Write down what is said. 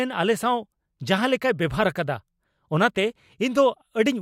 ᱟᱞᱮ ᱥᱟᱣ ᱡᱟᱦᱟᱞᱮᱠᱟᱭ ᱵᱮᱵᱚᱦᱟᱨ ᱟᱠᱟᱫᱟ ᱚᱱᱟᱛᱮ ᱤᱧ ᱫᱚ ᱟᱹᱰᱤᱧ